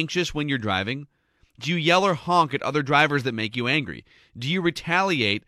anxious when you're driving? Do you yell or honk at other drivers that make you angry? Do you retaliate